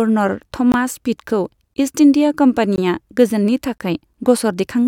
governor Thomas पिटखौ East India कम्पानिआ गोजोननि थाखाय गसर दिखांनो